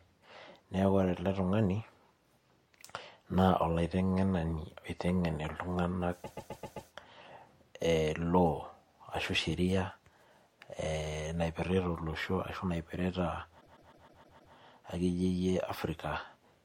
Nee ore ele ltung'ani naa oiteng'enani oiteng'en ltung'anak e law ashu sheria eeh naipirita loisho ashu naipirita ake enye Africa